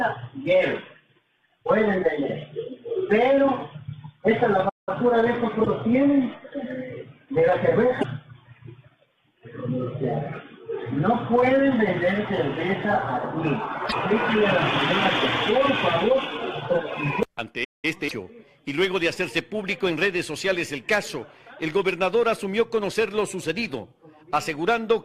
bien. Pueden vender. Pero, esta es la factura de estos productos tienen, de la cerveza. No pueden vender cerveza aquí. Por favor. Ante este hecho, y luego de hacerse público en redes sociales el caso, el gobernador asumió conocer lo sucedido, asegurando